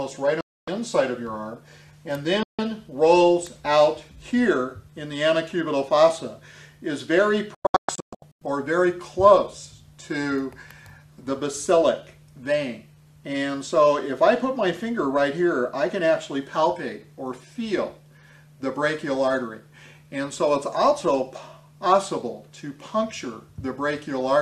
almost right on inside of your arm, and then rolls out here in the antecubital fossa, is very proximal or very close to the basilic vein. And so if I put my finger right here, I can actually palpate or feel the brachial artery. And so it's also possible to puncture the brachial